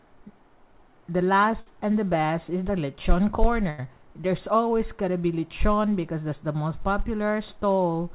the last and the best is the lechon corner. There's always gotta be lechon because that's the most popular stall